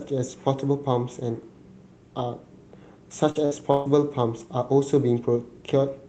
as portable pumps and are such as portable pumps are also being procured